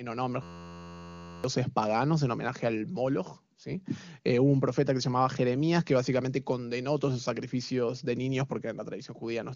en honor, mejor dioses paganos, en homenaje al Moloch. Eh, hubo un profeta que se llamaba Jeremías que básicamente condenó todos esos sacrificios de niños porque en la tradición judía no